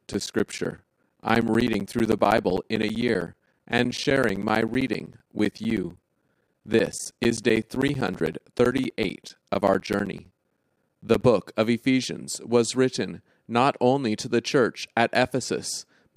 to Scripture. I'm reading through the Bible in a year and sharing my reading with you. This is day 338 of our journey. The book of Ephesians was written not only to the church at Ephesus,